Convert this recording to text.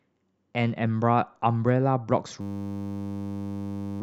an umbrella blocks